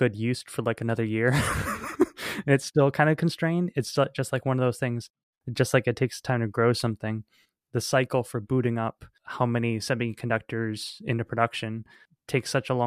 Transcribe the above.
good yeast for like another year. it's still kind of constrained. It's just like one of those things just like it takes time to grow something, the cycle for booting up how many semiconductors into production takes such a long